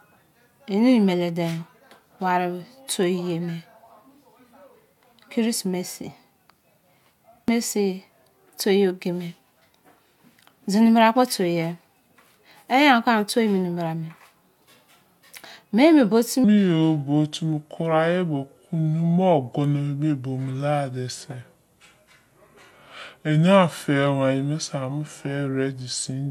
oni emele dein ware toi ye me krisimisi toi to oge me, zene bra kon tor ya e! Ekan toi mene bra me me, me bo timi yo kurai me kunu mu me agono wei bome lade se, ena fe me sebo ee amu fe ready sine